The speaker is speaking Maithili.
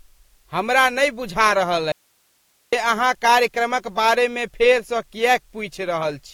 हमरा नहि बुझा रहल जे अहाँ कार्यक्रमक बारेमे फेरसँ किएक पूछि रहल